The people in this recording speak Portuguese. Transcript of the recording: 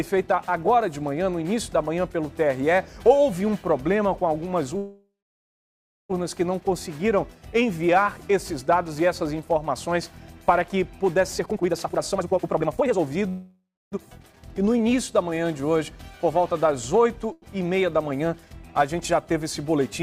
feita agora de manhã, no início da manhã, pelo TRE. Houve um problema com algumas urnas que não conseguiram enviar esses dados e essas informações para que pudesse ser concluída essa apuração, mas o, problema foi resolvido que no início da manhã de hoje, por volta das 8 e meia da manhã, a gente já teve esse boletim